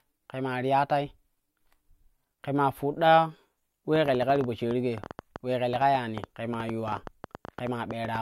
ke maa riya tai, ƙe maa fuɗɗa ulee ƙe leka ti poshaarikai, ulee ƙa leka zanii ke maa yuwa ƙe maa ɓeeraƙo